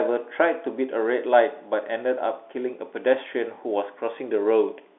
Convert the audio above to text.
try to beat a red light but ended up killing a pedestrian who was crossing the road